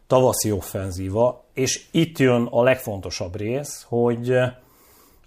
tavaszi offenzíva, és itt jön a legfontosabb rész, hogy,